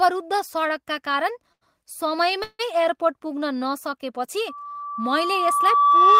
अवरुद्ध सडकका कारण समयमै एयरपोर्ट पुग्न नसकेपछि मैले यसलाई पूर्ण रूपमा